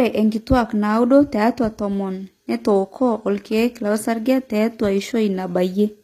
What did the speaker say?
inkituaak naaudo tiatwa tomon netooko irkeek losarge tentuaishu nabayie